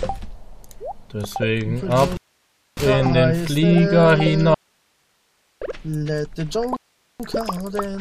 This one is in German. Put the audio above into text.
Deswegen ab in den Flieger hinein. Let the Joker